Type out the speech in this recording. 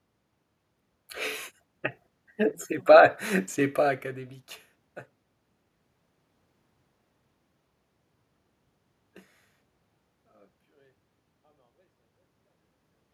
C'est pas, c'est pas académique. Ah, purée. Ah, mais en vrai, ça- ouais, c'est ça. Le mec, c'est un